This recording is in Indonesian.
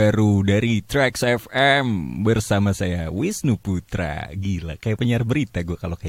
terbaru dari Trax FM bersama saya Wisnu Putra Gila kayak penyiar berita gue kalau